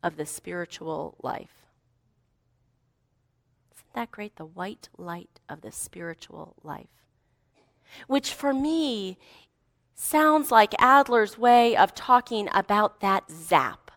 of the spiritual life that great? The white light of the spiritual life, which for me sounds like Adler's way of talking about that zap,